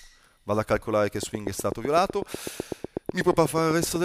vado a calcolare che swing è stato violato. Mi provo a fare il resto del